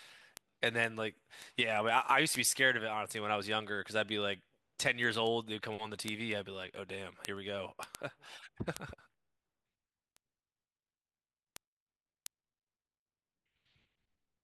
And then like yeah, I mean, I, I used to be scared of it honestly when I was younger because I'd be like 10 years old, they'd come on the TV, I'd be like, "Oh damn, here we go."